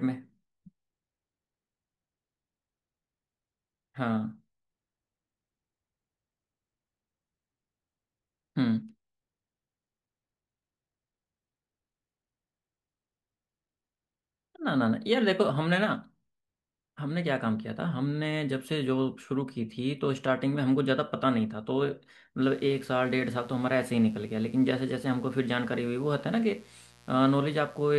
में हाँ हम्म ना ना ना यार देखो हमने ना हमने क्या काम किया था हमने जब से जॉब शुरू की थी तो स्टार्टिंग में हमको ज़्यादा पता नहीं था तो मतलब एक साल डेढ़ साल तो हमारा ऐसे ही निकल गया लेकिन जैसे जैसे हमको फिर जानकारी हुई वो होता है ना कि नॉलेज आपको